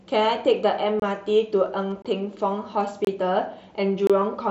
can I take the M R T to Ng Teng Fong Hospital and Jurong